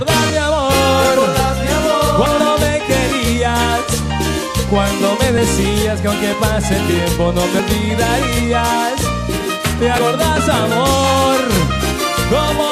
acordás que aunque pase el tiempo no te olvidarías. ¿Te acordás, amor? ¿Cómo